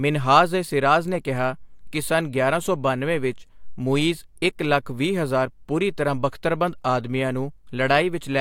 ਮਿਨਹਾਜ਼ ਏ ਸਿਰਾਜ ਨੇ ਕਿਹਾ ਕਿ ਸੰਨ ਗਿਆਰਾਂ ਸੌ ਬਨਵੇਂ ਵਿੱਚ ਮੁਈਜ਼ ਇੱਕ ਲੱਖ ਵੀਹ ਹਜਾਰ ਪੂਰੀ ਤਰ੍ਹਾਂ ਬਖ਼ਤਰਬੰਦ ਆਦਮੀਆਂ ਨੂੰ ਲੜਾਈ ਵਿੱਚ ਲੈ